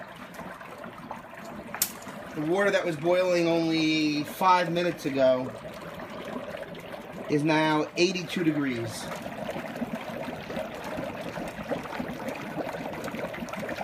The water that was boiling only five minutes ago is now 82 degrees.